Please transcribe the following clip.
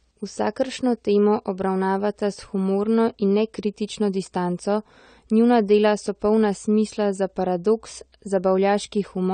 Vsakršno temo obravnavata s humorno in ne kritično distanco, njuna dela so polna smisla za paradoks, zabavljaški humor,